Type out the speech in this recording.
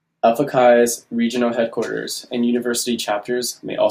Alpha Chi's regional headquarters and university chapters may also